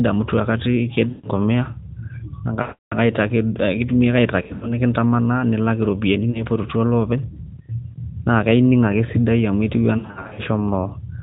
amu etu aikata iked engomia kake iked ake nikitamanari nikitumi aitalaa iropiyiani naayieu ilopeny naa ining ake esidai amu e etiu ake enaa ishomo